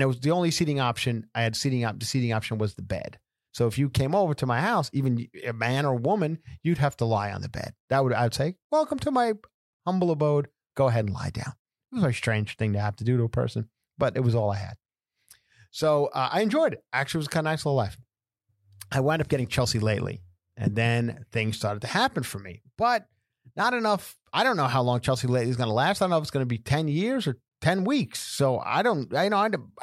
it was the only seating option I had. Seating up, the seating option was the bed. So if you came over to my house, even a man or a woman, you'd have to lie on the bed. That would I'd say, "Welcome to my humble abode. Go ahead and lie down." It was a very strange thing to have to do to a person, but it was all I had. So uh, I enjoyed it. Actually, it was kind of nice little life. I wound up getting Chelsea lately, and then things started to happen for me, but not enough. I don't know how long Chelsea lately is going to last. I don't know if it's going to be 10 years or 10 weeks. So I don't, I know I'm,